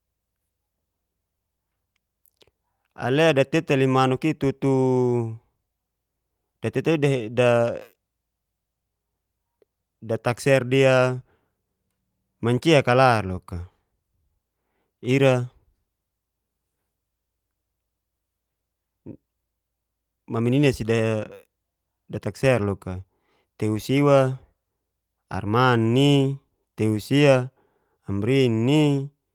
ale datetal'i manuk'i tutuuu da takser di'a mancia kalar loka ira mami nina si da takser loka, teu siwa arman ni, tei sia amrin ni.